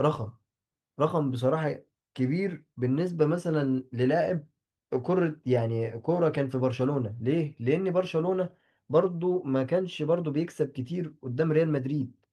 رقم رقم بصراحة كبير بالنسبة مثلا للاعب كرة يعني كورة كان في برشلونة ليه؟ لأن برشلونة برضو ما كانش برضو بيكسب كتير قدام ريال مدريد